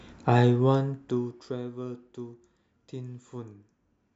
I want to travel to Thimphu